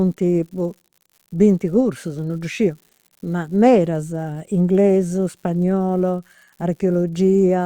funt, boh, binti cursus, non ddu sciu, ma medas: inglesu, spagnolo, archeologia,